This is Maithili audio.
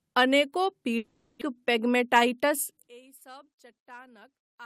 अनेको पीढ़ीक पेगमेटाइट्स एहि सब चट्टानक